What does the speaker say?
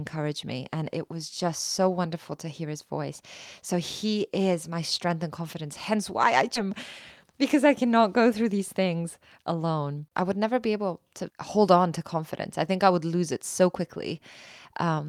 encourage me. And it was just so wonderful to hear his voice. So he is my strength and confidence, hence why I choose because I cannot go through these things alone. I would never be able to hold on to confidence. I think I would lose it so quickly. Um,